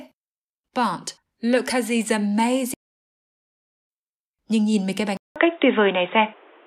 But look at these amazing Nhưng nhìn mấy cái bánh cupcake tuyệt vời này xem.